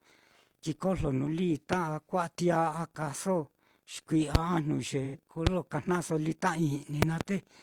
ki kojlo nuu lita a kua'a tia'a kaaso, xi kui'ya ajnu yee, kolo kajnaso lita i'ni naá te